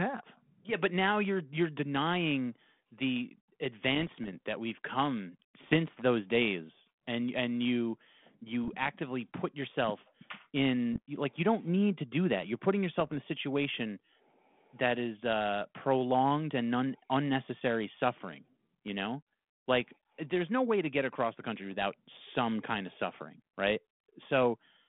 have. Yeah, but now you're you're denying the advancement that we've come since those days, and and you you actively put yourself in like you don't need to do that you're putting yourself in a situation that is uh prolonged and non- unnecessary suffering you know like there's no way to get across the country without some kind of suffering right so